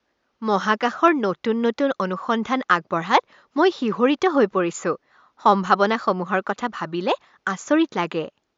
মহাকাশৰ নতুন নতুন অনুসন্ধান আগবঢ়াত মই শিহৰিত হৈ পৰিছো! সম্ভাৱনাসমূহৰ কথা ভাবিলে আচৰিত লাগে।